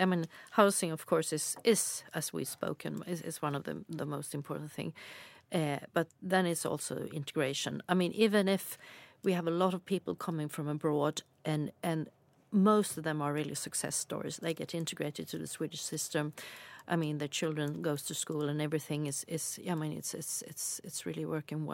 I mean housing, of course, is is as we've spoken is, is one of the the most important thing, uh, but then it's also integration. I mean, even if we have a lot of people coming from abroad, and and most of them are really success stories. They get integrated to the Swedish system. I mean, their children goes to school, and everything is is I mean, it's it's it's it's really working